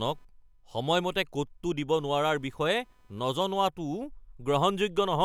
সময়মতে কোডটো দিব নোৱাৰাৰ বিষয়ে নজনোৱাটোও গ্ৰহণযোগ্য